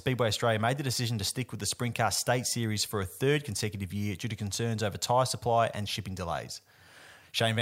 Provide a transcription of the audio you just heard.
Speedway Australia made the decision to stick with the Sprint Car State Series for a third consecutive year due to concerns over tyre supply and shipping delays. Shane